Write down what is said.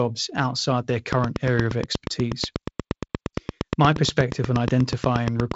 jobs outside their current area of expertise. My perspective on identifying and